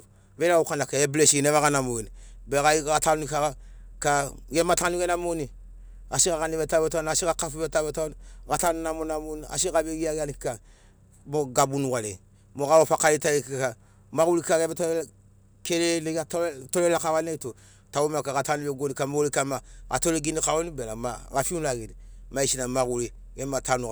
veregauka na kika eblesirini evaga namorini be gai gatanuni kika ka gema tanu genamoni asi gagani vetauvetauni asi gakafu vetauvetauni gatanu namo namoni asi gavei geageani mo gabu nugariai mo garo fakariai tari kika maguri kika geavetore kerereni nai geatore tore lakavani nai tu taugema kika gatanu vegogoni mogeri kika ma atore ginikaurini benamo ma gafiunagini maigesina maguri gema tanu